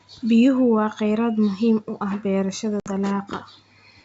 Biyuhu waa kheyraad muhiim u ah beerashada dalagga.